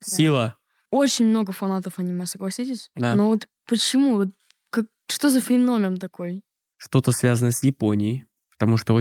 Сила. Да. Очень много фанатов аниме, согласитесь? Да. Но вот почему? Вот как, что за феномен такой? Что-то связано с Японией, потому что